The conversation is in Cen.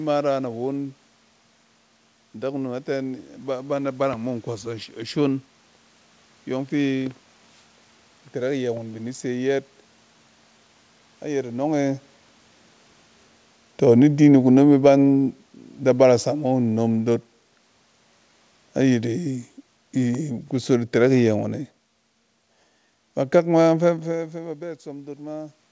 ma ran awon adakunom n ate ban da barang da mo nkos ash-ashon. iyɔng fi itɛrɛk iyɛ ngɔn da bin di se yɛɛt. Ayɛt a nɔng e, tɔ ni di ni kunome ban da barasa mo nnom dot. A yit kusot itɛrɛk iyɛ ngɔne, bakak ma fɛ-fɛ fɛ ba bɛ itsɔm dot ma,